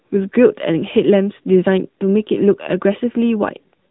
with grille and headlamps designed to make IT look aggressively wide